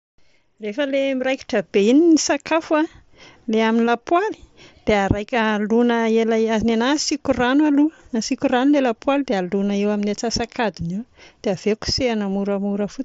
Rehefa ilay miraikitra be iny ny sakafo a, ilay amin'ny lapoaly, dia araika- alona- ela- ny anà asiako rano aloha, asiako rano ilay lapoaly dia alòna eo amin'ny atsasakadiny eo dia avy eo kosehina moramora